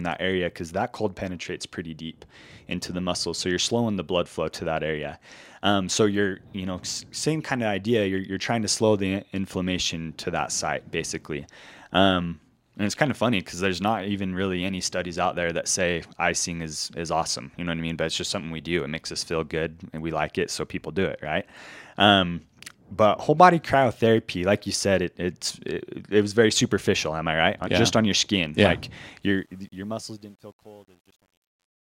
that area because that cold penetrates pretty deep into the muscles. So you're slowing the blood flow to that area. Um, so you're, you know, same kind of idea. You're you're trying to slow the inflammation to that site, basically. Um, and it's kind of funny because there's not even really any studies out there that say icing is is awesome. You know what I mean? But it's just something we do. It makes us feel good and we like it, so people do it, right? Um, but whole body cryotherapy, like you said, it it's it, it was very superficial. Am I right? Uh, yeah. Just on your skin, yeah. like your your muscles didn't feel cold. It was just on your skin.